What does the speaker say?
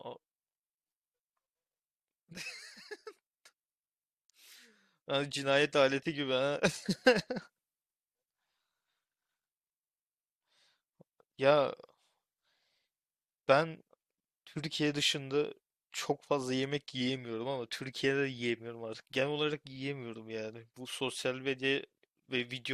O- Yani cinayet aleti gibi ha. Ya ben Türkiye dışında çok fazla yemek yiyemiyorum ama Türkiye'de de yiyemiyorum artık. Genel olarak yiyemiyorum yani. Bu sosyal medya ve